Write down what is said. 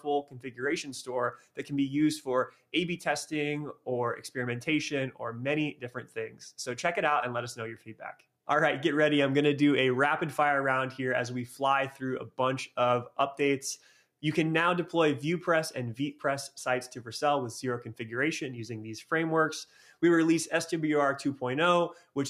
configuration store that can be used for A-B testing or experimentation or many different things. So check it out and let us know your feedback. All right, get ready. I'm gonna do a rapid fire round here as we fly through a bunch of updates. You can now deploy VuePress and VitePress sites to Vercel with zero configuration using these frameworks. We released SWR 2.0, which